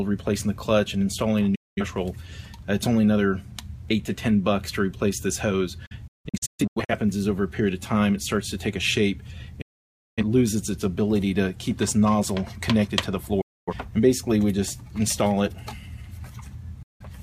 of replacing the clutch and installing a new brush roll, it's only another eight to ten bucks to replace this hose. And you can see what happens is over a period of time, it starts to take a shape loses its ability to keep this nozzle connected to the floor. And basically we just install it.